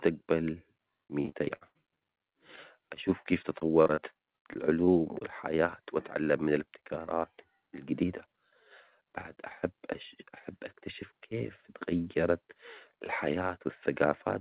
إلى الوراء مئتي عام، أو التقدّم مئتي عام في